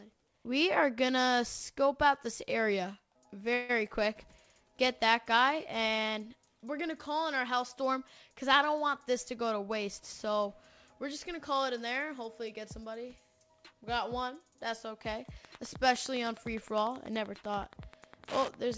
We are gonna scope out this area very quick, get that guy, and we're gonna call in our hellstorm because I don't want this to go to waste. So we're just gonna call it in there. Hopefully, get somebody. We got one. That's okay, especially on free for all. I never thought Oh, there's a guy